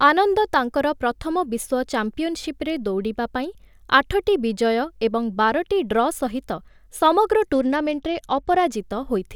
ଆନନ୍ଦ ତାଙ୍କର ପ୍ରଥମ ବିଶ୍ୱ ଚାମ୍ପିଅନଶିପ୍ ରେ ଦୌଡ଼ିବା ପାଇଁ ଆଠଟି ବିଜୟ ଏବଂ ବାରଟି ଡ୍ର ସହିତ ସମଗ୍ର ଟୁର୍ଣ୍ଣାମେଣ୍ଟରେ ଅପରାଜିତ ହୋଇଥିଲେ